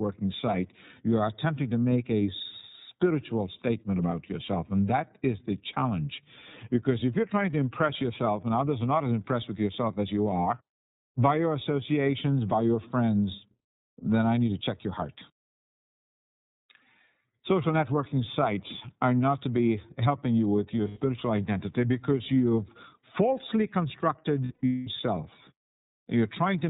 networking site. You are attempting to make a spiritual statement about yourself. And that is the challenge. Because if you're trying to impress yourself and others are not as impressed with yourself as you are, by your associations, by your friends, then I need to check your heart social networking sites are not to be helping you with your spiritual identity because you've falsely constructed yourself. You're trying to